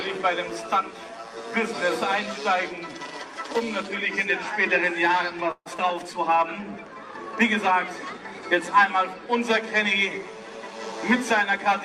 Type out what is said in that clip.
bei dem Stunt-Business einsteigen, um natürlich in den späteren Jahren was drauf zu haben. Wie gesagt, jetzt einmal unser Kenny mit seiner KTM